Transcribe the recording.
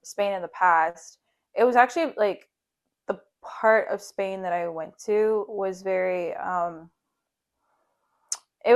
Spain in the past, it was actually like the part of Spain that I went to was very um it